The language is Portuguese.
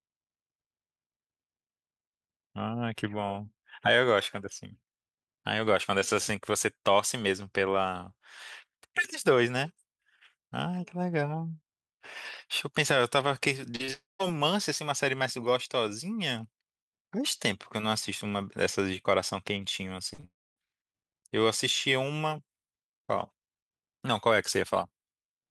Ah, que bom. Aí eu gosto quando é assim. Aí eu gosto quando é assim que você torce mesmo pela... Pelos dois, né? Ai, que legal. Deixa eu pensar, eu tava aqui de, romance, assim, uma série mais gostosinha. Faz tempo que eu não assisto uma dessas de coração quentinho, assim. Eu assisti uma. Qual? Não, qual é que você ia falar?